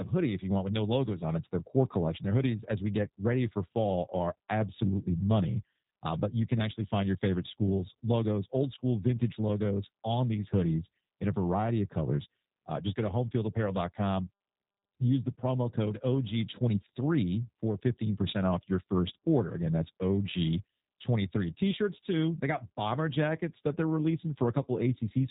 up hoodie if you want with no logos on it. It's their core collection. Their hoodies, as we get ready for fall, are absolutely money. Uh, but you can actually find your favorite schools' logos, old school vintage logos on these hoodies in a variety of colors. Uh, just go to homefieldapparel.com. Use the promo code OG23 for 15% off your first order. Again, that's OG23. 23 t-shirts too they got bomber jackets that they're releasing for a couple acc